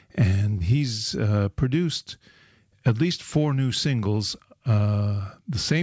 And he's uh, produced at least four new singles uh, the same